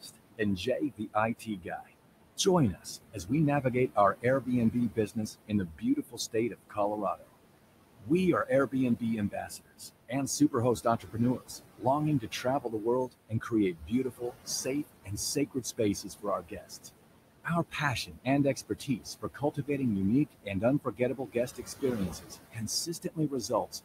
and Jay, the IT guy. Join us as we navigate our Airbnb business in the beautiful state of Colorado. We are Airbnb ambassadors and superhost entrepreneurs longing to travel the world and create beautiful, safe, and sacred spaces for our guests. Our passion and expertise for cultivating unique and unforgettable guest experiences consistently results in